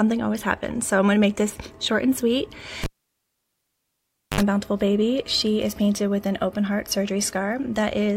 Something always happens, so I'm gonna make this short and sweet. from Bountiful Baby. She is painted with an open heart surgery scar that is